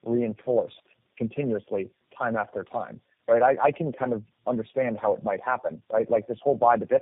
reinforced continuously, time after time, right? I, I can kind of understand how it might happen, right? Like this whole buy the dip